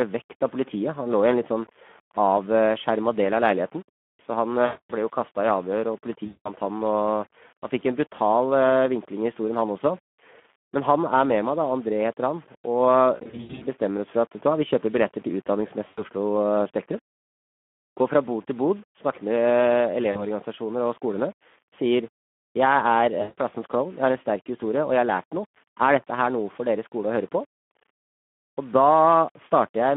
ble vekt av politiet. Han lå i en litt sånn avskjerma del av leiligheten. Så han ble jo kasta i avhør, og politiet fant han, og han fikk en brutal eh, vinkling i historien, han også. Men han er med meg, da. André heter han. Og vi bestemmer oss for at vi kjøper billetter til utdanningsmessa i Oslo eh, Spektrum. Går fra bod til bod, snakker med elevorganisasjoner og skolene. Sier jeg er eh, klassens klovn, jeg har en sterk historie, og jeg har lært noe. Er dette her noe for dere i skole å høre på? Og da starter jeg